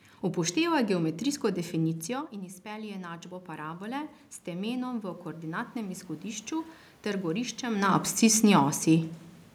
Upoštevaj geometrijsko definicijo in izpelji enačbo parabole s temenom v koordinatnem izhodišču ter goriščem na abscisni osi.